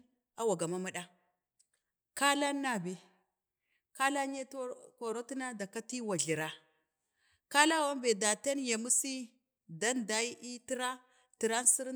awa ga mama ɗa, kakan na bee, kalan ye koro tina dakatiwa glura, kalawan bee dateen ya misi dendai ee tira, tiran sirin,